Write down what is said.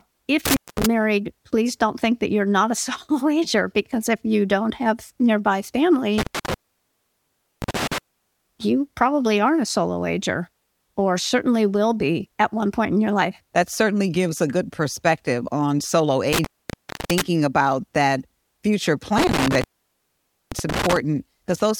if married, please don't think that you're not a solo ager because if you don't have nearby family you probably are not a solo ager or certainly will be at one point in your life. That certainly gives a good perspective on solo thinking about that future planning important because those